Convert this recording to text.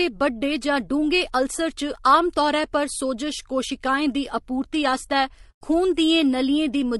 बड्डे जां डूंह्गे‌ अल्सर च आमतौरै पर सोजश कोशिकाएं दी आपूर्ति आस्तै खून दियें नलियें दी